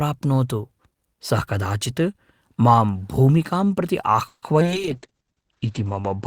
प्राप्नोतु। सः कदाचित् मां भूमिकां प्रति आह्वयेत् इति मम